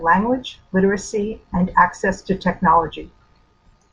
language, literacy and access to technology.